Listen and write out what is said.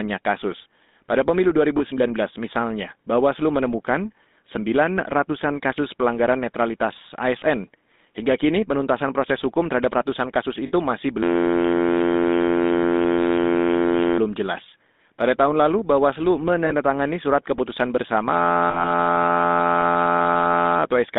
banyak kasus. Pada pemilu 2019 misalnya, Bawaslu menemukan 900 ratusan kasus pelanggaran netralitas ASN. Hingga kini penuntasan proses hukum terhadap ratusan kasus itu masih belum jelas. Pada tahun lalu, Bawaslu menandatangani surat keputusan bersama atau